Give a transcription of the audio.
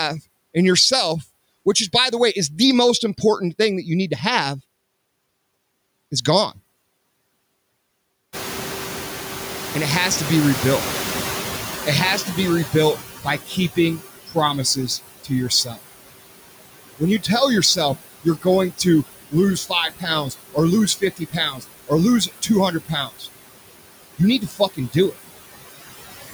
in yourself, which is, by the way, is the most important thing that you need to have, is gone. and it has to be rebuilt. It has to be rebuilt by keeping promises to yourself. When you tell yourself you're going to lose five pounds or lose 50 pounds or lose 200 pounds, you need to fucking do it.